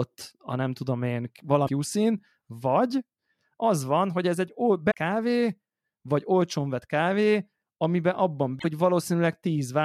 a nem tudom én valamiféle kiuszín, vagy az van, hogy ez egy kávé, vagy olcsón vett kávé, amiben abban hogy valószínűleg tíz